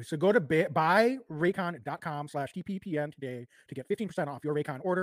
So go to buyraycon.com slash TPPN today to get 15% off your Raycon order.